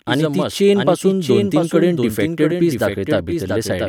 is a must आनी ती चेनपासून दोन तीन कडेन डिफॅक्टेड पीस दाखयता